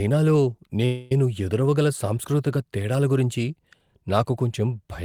చైనాలో నేను ఎదురవగల సాంస్కృతిక తేడాల గురించి నాకు కొంచెం